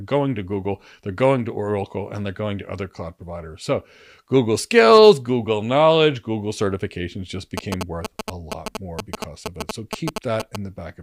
going to Google, they're going to Oracle, and they're going to other cloud providers. So Google skills, Google knowledge, Google certifications just became worth a lot more because of it. So keep that in the back